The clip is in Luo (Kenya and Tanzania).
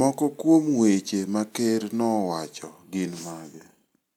Moko kuom weche ma ker nowacho gin mage?